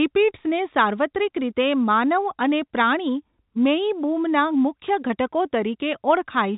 લિપિડ્સને સાર્વત્રિક રીતે માનવ અને પ્રાણી મેઇબુમના મુખ્ય ઘટકો તરીકે ઓળખાય